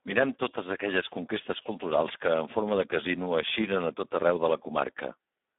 Mirem totes aquelles conquestes culturals que en forma de casino eixiren a tot arreu de la comarca.